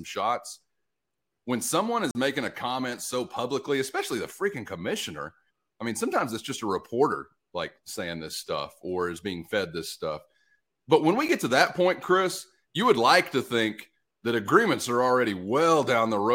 shots. When someone is making a comment so publicly, especially the freaking commissioner, I mean, sometimes it's just a reporter like saying this stuff or is being fed this stuff. But when we get to that point, Chris, you would like to think that agreements are already well down the